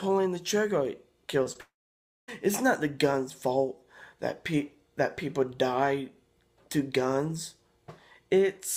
pulling the trigger kills It's not the gun's fault that pe that people die to guns. It's